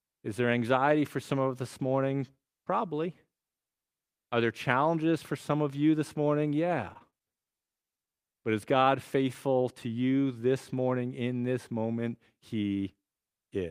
Is there anxiety for some of us this morning? Probably. Are there challenges for some of you this morning? Yeah. But is God faithful to you this morning in this moment? He